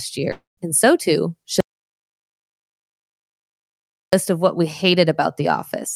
years, and so too should list of what we hated about the office